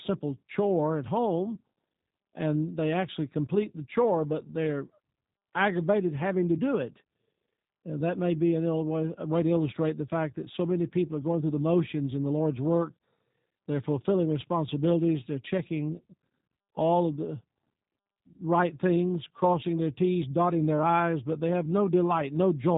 simple chore at home and they actually complete the chore, but they're aggravated having to do it. that may be an Ill way, a way to illustrate the fact that so many people are going through the motions in the Lord's work. They're fulfilling responsibilities. They're checking all of the right things, crossing their T's, dotting their I's, but they have no delight, no joy